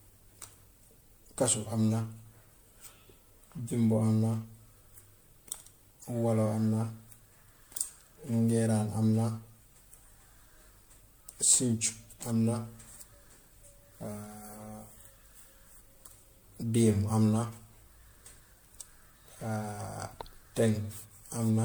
kasu am na, dimb am na, wolo am na ngeeraan am na, sincu am na déem am na, teŋ am na